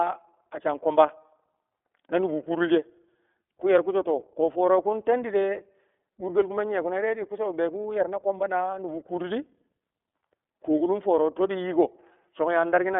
a sang ko̱mba na nu̱bu̱ kuudul she̱ ku̱ ye̱r ku̱ so̱ to̱o̱ ko̱ fo̱o̱ro̱ ku̱ te̱ndi̱ de̱ wurkol ku̱me̱ nyi̱ye̱ ku̱ne̱ de̱ di̱ ku̱ so̱ be ku̱ ye̱r na ko̱mba na nu̱bu̱ kuudu di̱ ku̱ kuwo ku̱nu̱n fo̱o̱ro̱ to̱o̱ di̱ yi ko̱ song yang dakki̱n a